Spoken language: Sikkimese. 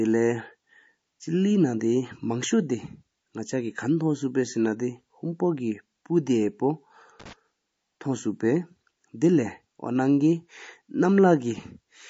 ད་གན་ལ་སྤྱི་བཬ་ཀུ་འུ་འ་དགའ་ཆོལ་ཀྱི་དགའ་གན།